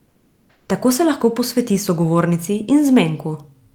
Tako se lahko posveti sogovornici in zmenku.